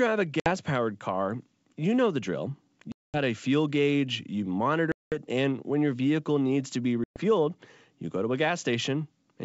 drive a gas powered car, you know the drill. You've a fuel gauge, you monitor and when your vehicle needs to be refueled, you go to a gas station